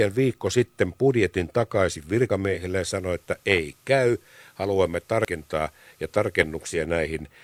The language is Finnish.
tien viikko sitten budjetin takaisin virkamiehille ja sanoi, että ei käy. Haluamme tarkentaa ja tarkennuksia näihin